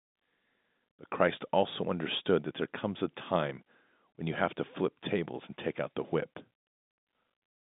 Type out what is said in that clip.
But Christ also understood that there comes a time when you have to flip tables and take out the whip.